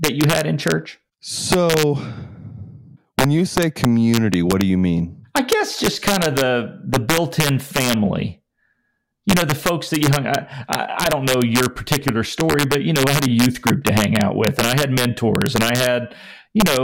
that you had in church? So, when you say community, what do you mean? I guess just kind of the the built-in family. You know, the folks that you hung. I, I, I don't know your particular story, but you know, I had a youth group to hang out with, and I had mentors, and I had, you